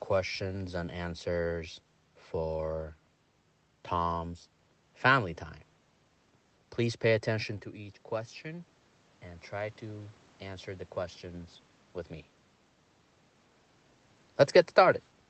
questions and answers for Tom's family time. Please pay attention to each question and try to answer the questions with me. Let's get started.